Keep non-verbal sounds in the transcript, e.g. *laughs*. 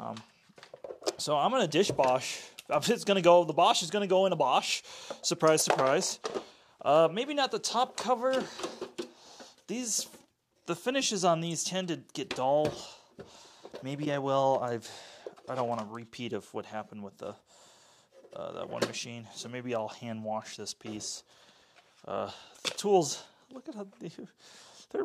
Um, so I'm going to dish bosh uh, it's going to go, the Bosch is going to go in a Bosch. Surprise, surprise. Uh, maybe not the top cover. These, the finishes on these tend to get dull. Maybe I will. I've, I don't want a repeat of what happened with the, uh, that one machine. So maybe I'll hand wash this piece. Uh, the tools, look at how they, *laughs* they're